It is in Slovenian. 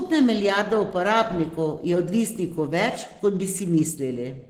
milijarde uporabnikov je odvisnikov več, kot bi si mislili.